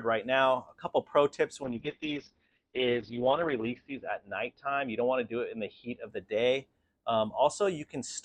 right now. A couple pro tips when you get these is you wanna release these at nighttime. You don't wanna do it in the heat of the day. Um, also, you can store